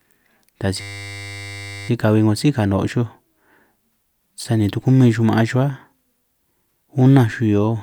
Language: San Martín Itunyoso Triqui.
ta si kahui 'ngo sí kaanj noo' xuj sani tukumin xuj maan xuj á, unánj xuj hio